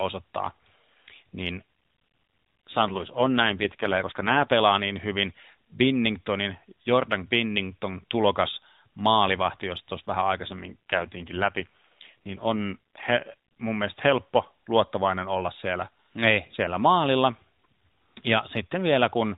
osoittaa, niin St. Louis on näin pitkällä, koska nämä pelaa niin hyvin. Binningtonin, Jordan Binnington tulokas maalivahti, jos tuossa vähän aikaisemmin käytiinkin läpi, niin on he, mun mielestä helppo, luottavainen olla siellä, Ei. Niin. siellä maalilla. Ja sitten vielä kun,